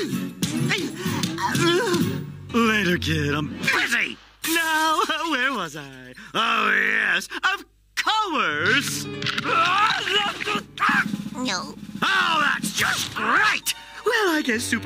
Later, kid. I'm busy. Now, where was I? Oh, yes. Of course. No. Oh, that's just right. Well, I guess Super